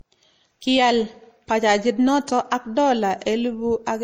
Kial bajajiit noto ak dola 1500 akoboishe dola 11500 kochob